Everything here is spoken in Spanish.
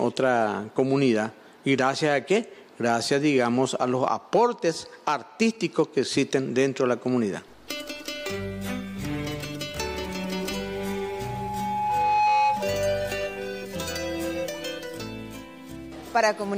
otra comunidad. ¿Y gracias a qué? Gracias, digamos, a los aportes artísticos que existen dentro de la comunidad. para